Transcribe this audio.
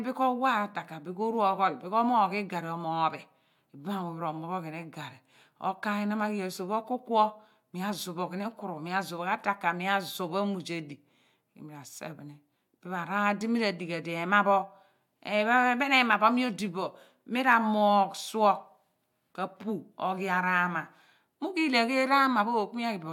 bin lo wa ataka bin lu oru oghel biu kin mogh igar omoorhg ibamanmunny ro mophoghi ni igarri ohaany na ma ghi akph ohu kuo mi azuphoghni ukro mi azuphoghni ataka mi azaph amnzedi mi ra sephni ipe pho araar di mi ra dighi ghan di ema pho ephen ema m odi bo mi ra mogh suo ka pu oghi araama mi ughili agheel aama pho